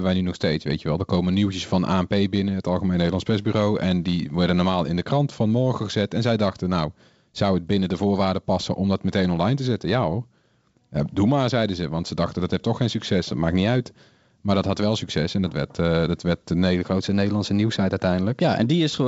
wij nu nog steeds, weet je wel. Er komen nieuwtjes van ANP binnen, het Algemeen Nederlands Persbureau. En die worden normaal in de krant van morgen gezet. En zij dachten, nou, zou het binnen de voorwaarden passen om dat meteen online te zetten? Ja hoor. Eh, doe maar, zeiden ze. Want ze dachten, dat heeft toch geen succes. Dat maakt niet uit. Maar dat had wel succes en dat werd, eh, dat werd de grootste Nederlandse nieuwsite uiteindelijk. Ja, en die is